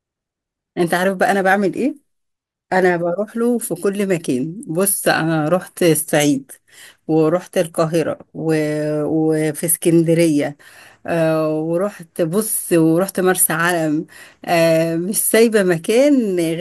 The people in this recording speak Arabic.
أنت عارف بقى أنا بعمل إيه؟ انا بروح له في كل مكان بص انا رحت الصعيد ورحت القاهرة و... وفي اسكندرية آه ورحت بص ورحت مرسى علم آه مش سايبة مكان غير